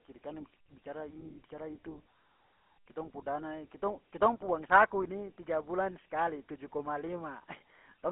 kiri kanan, bicara ini, bicara itu. Kitong pu dana- kitong- kitong pu uang saku ini tiga bulan sekali, tujuh koma lima. Tong